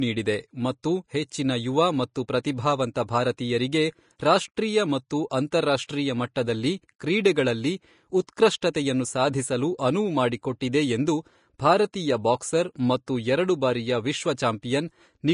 ನೀಡಿದೆ ಮತ್ತು ಹೆಚ್ಚಿನ ಯುವ ಮತ್ತು ಪ್ರತಿಭಾವಂತ ಭಾರತೀಯರಿಗೆ ರಾಷ್ಟ್ರೀಯ ಮತ್ತು ಅಂತಾರಾಷ್ಟ್ರೀಯ ಮಟ್ಟದಲ್ಲಿ ಕ್ರೀಡೆಗಳಲ್ಲಿ ಉತ್ಕೃಷ್ಟತೆಯನ್ನು ಸಾಧಿಸಲು ಅನುವು ಮಾಡಿಕೊಟ್ಟಿದೆ ಎಂದು ಭಾರತೀಯ ಬಾಕ್ಸರ್ ಮತ್ತು ಎರಡು ಬಾರಿಯ ವಿಶ್ವ ಚಾಂಪಿಯನ್